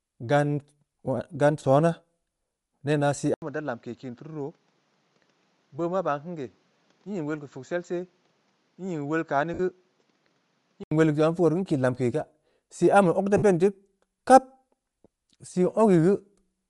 gan sona. nenaah ii ambe da lamke kiin tuu ruu roo, beu ma baan beun geh, nying wol keu puksel seh, nying wol kane geu, nying wol leu zong aah nvugaa beuri nkii lamke gaa, sii ambe ogg da bed jeh kap, sii ogg ya geu,